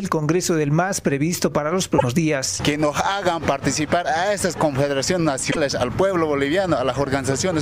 Congreso del MAS previsto para los próximos días. Que nos hagan participar a estas confederaciones nacionales, al pueblo boliviano a las organizaciones